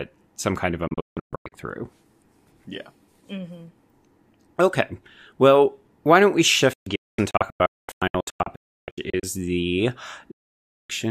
some kind of emotional breakthrough. Yeah. Mm-hmm. Okay. Well, why don't we shift gears and talk about our final topic, which is the depiction